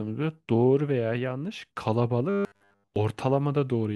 doğru veya yanlış kalabalık ortalamada doğruya